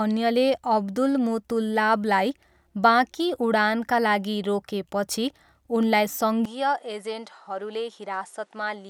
अन्यले अब्दुलमुतल्लाबलाई बाँकी उडानका लागि रोकेपछि उनलाई सङ्घीय एजेन्टहरूले हिरासतमा